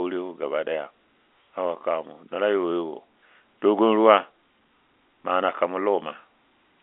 aure wo gaba ɗaya. Awak kamo nəla yɔyɔi wo dogon ruwa mana kaman lɔ ma.